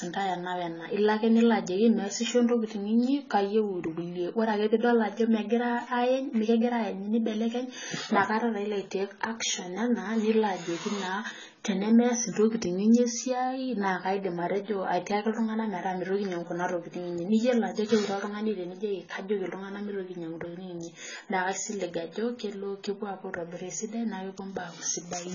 intae ena wena ilo duo ake nilo ajoki meesisho intokiting inyi kayieu irkulie ore ake pee idol ajo kegira eibelekeny inakata ilo aitek action nilo ajoki naa tenemeeta intokiting inyi esiai naa kaidim atiaki iltunganak pee mitoki ainyangu kuna tokiting inyi ,niyiolou ajo keure oltungani tenijoki kajoki iltunganak neitoki ainyangu intokiting inyi naa kaising ajo kepuo aitobir esidai naa kepuo imbaa aaku sidain.